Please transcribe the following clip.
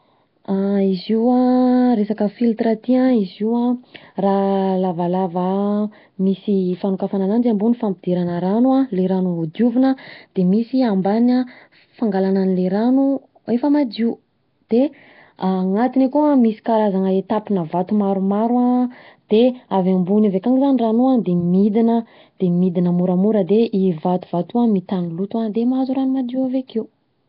Izy io an resaka filtre ty an izy io an raha lavalava misy fanokafana ananjy ambony fampidirana rano an le rano ho diovina de misy ambany fangalana anle rano efa madio, de anatiny akao misy karazana etape na vato maromaro an, de avy ambony avy akany zany rano io an, de midina de midina moramora, de io vatovato io a mitagna i loto de mahazo rano madio avekeo